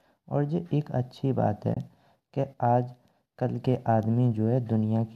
और जे एक अच्छी बात है, आजकल के आदमी दुनिया